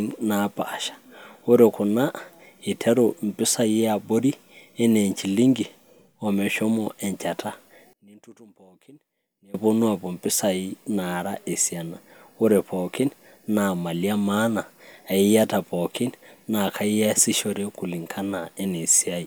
napasha ore kuna iteru impisai eabori enaa enchilingi omeshomo enchata nintutum pookin neponu apuo mpisai naara esiana ore pookin na imali emaana aiyata pookin naa kaiyasishore kulingana enaa esiai